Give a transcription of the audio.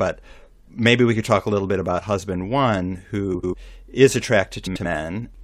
but maybe we could talk a little bit about husband one, who is attracted to men,